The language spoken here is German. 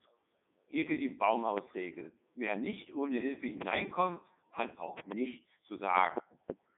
Hier gilt die Baumhausregel: Wer nicht ohne Hilfe hineinkommt, hat auch nichts zu sagen.